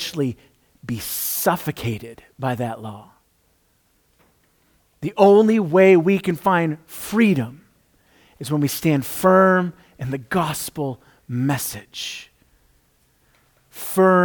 eventually be suffocated by that law. The only way we can find freedom is when we stand firm in the gospel message. Firm